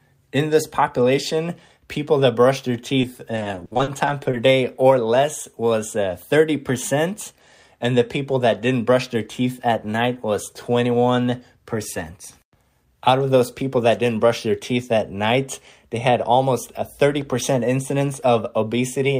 in this population, people that brush their teeth uh, one time per day or less was uh, 30%, and the people that didn't brush their teeth at night was 21%. Out of those people that didn't brush their teeth at night, they had almost a 30% incidence of obesity